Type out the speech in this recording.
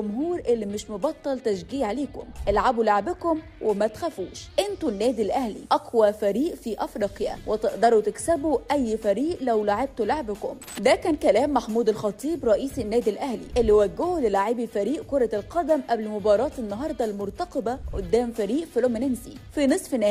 الجمهور اللي مش مبطل تشجيع ليكم العبوا لعبكم وما تخافوش انتوا النادي الاهلي اقوى فريق في افريقيا وتقدروا تكسبوا اي فريق لو لعبتوا لعبكم ده كان كلام محمود الخطيب رئيس النادي الاهلي اللي وجهه للعبة لاعبي فريق كرة القدم قبل مباراة النهاردة المرتقبة قدام فريق فلومينينسي في نصف